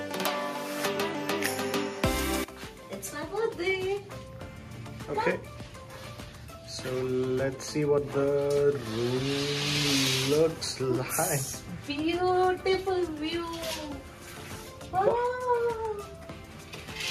Okay. So let's see what the room looks like. Beautiful view. Oh.